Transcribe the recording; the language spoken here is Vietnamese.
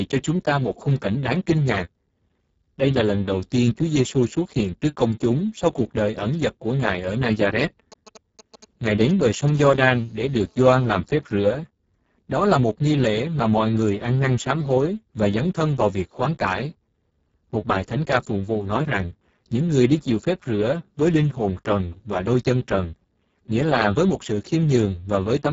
cho chúng ta một khung cảnh đáng kinh ngạc. Đây là lần đầu tiên Chúa Giêsu xuất hiện trước công chúng sau cuộc đời ẩn dật của Ngài ở Nazareth. Ngài đến bờ sông Jordan để được Gioan làm phép rửa. Đó là một nghi lễ mà mọi người ăn năn sám hối và dấn thân vào việc hoán cải. Một bài thánh ca phụng vụ nói rằng, những người đi chịu phép rửa với linh hồn trần và đôi chân trần, nghĩa là với một sự khiêm nhường và với tấm